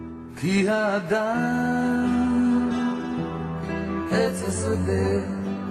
כי האדם עץ השדה,